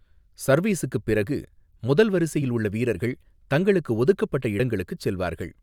சர்வீஸுக்குப் பிறகு, முதல் வரிசையில் உள்ள வீரர்கள் தங்களுக்கு ஒதுக்கப்பட்ட இடங்களுக்குச் செல்வார்கள்.